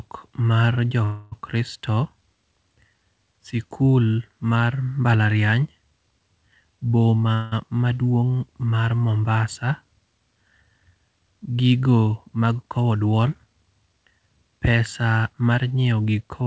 mar jokristo, sikul mar mbalariany. Boma maduong' mar Mombasa. Gigo mag kowo duol. Pesa mar nyiewo gik kowo